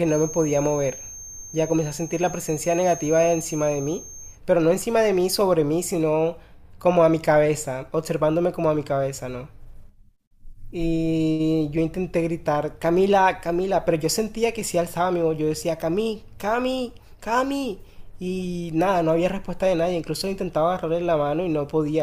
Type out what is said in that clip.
no me podía mover. Ya comencé a sentir la presencia negativa encima de mí, pero no encima de mí, sobre mí, sino como a mi cabeza, observándome como a mi cabeza, ¿no? Y yo intenté gritar, Camila, Camila, pero yo sentía que si alzaba mi voz, yo decía, Cami, Cami, Cami. Y nada, no había respuesta de nadie, incluso intentaba agarrarle la mano y no podía.